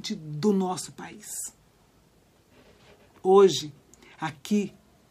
do nosso país. Hoje, aqui,